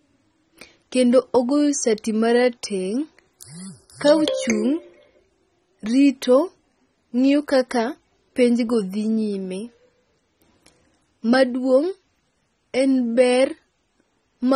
kendo ogoyo sati marateng' ka ochung' rito ng'iyo kaka penjgo dhi nyime. Maduong' en ber ma